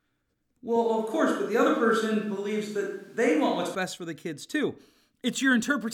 Well, of course, but the other person believes that they want what's best for the kids too. It's your interpretation